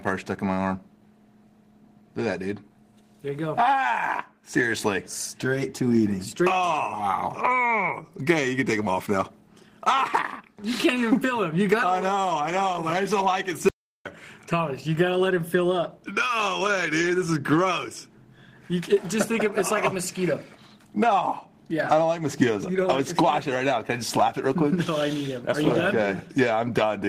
stuck in my arm. Look at that, dude. There you go. Ah! Seriously. Straight to eating. Straight. Oh, wow. Oh. Okay, you can take them off now. Ah! You can't even fill him. You got. I know, I know, but I just don't like it sitting there. Thomas, you gotta let him fill up. No way, dude. This is gross. You can, just think of it's like a mosquito. No. Yeah. I don't like mosquitoes. You don't I like would squash it right now. Can I just slap it real quick? no, I need him. That's Are you done? Okay. Yeah, I'm done, dude.